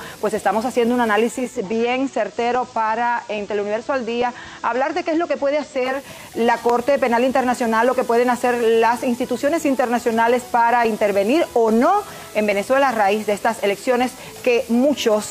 pues estamos haciendo un análisis bien certero para en Teleuniverso al Día hablar de qué es lo que puede hacer la Corte Penal Internacional, lo que pueden hacer las instituciones internacionales para intervenir o no en Venezuela a raíz de estas elecciones que muchos